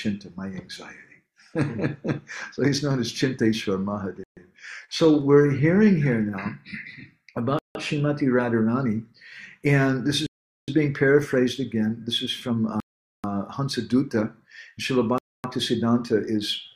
chinta, my anxiety. so he's known as Chinteshwar Mahadev. So we're hearing here now about Shrimati Radharani and this is being paraphrased again. This is from uh, Hansadutta. Srila Siddhanta is